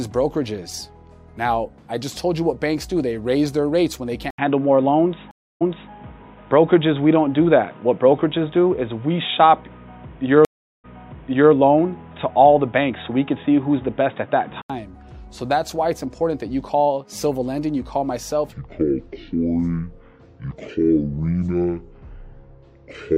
brokerages. Now, I just told you what banks do. They raise their rates when they can't handle more loans. Brokerages, we don't do that. What brokerages do is we shop your loan to all the banks so we can see who's the best at that time. So that's why it's important that you call Silva Lending, you call myself, you call Corey, you call Rena, call